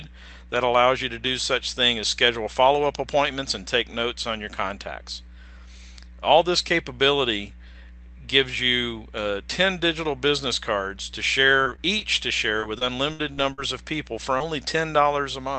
that allows you to do such thing as schedule follow-up appointments and take notes on your contacts. All this capability gives you uh, 10 digital business cards to share each to share with unlimited numbers of people for only $10 a